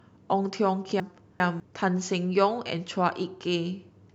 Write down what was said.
Ong Tiong Khiam Tan Seng Yong and Chua Ek Kay